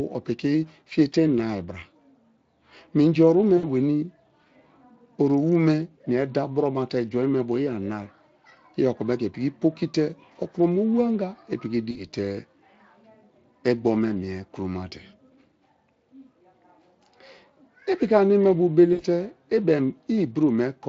opiki fiye te̱ nai bra minji oru me meni ori owu me mie da bromate juin me bo i ani nia i okome ke piki poki te okroma owu anga i piki te igbo me mie kromate i piki ane me̱ bo̱ belete̱ i bien i ibro me